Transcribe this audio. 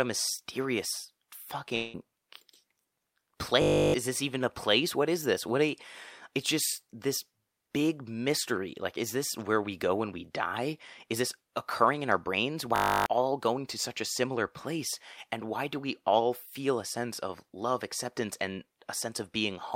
a mysterious fucking place is this even a place what is this what a it's just this big mystery like is this where we go when we die is this occurring in our brains why all going to such a similar place and why do we all feel a sense of love acceptance and a sense of being